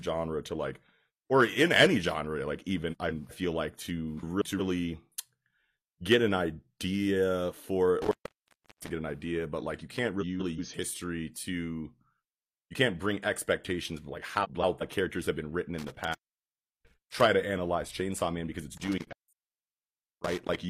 genre to like or in any genre like even i feel like to to really get an idea for get an idea but like you can't really use history to you can't bring expectations of like how like characters have been written in try to analyze chainsaw man because it's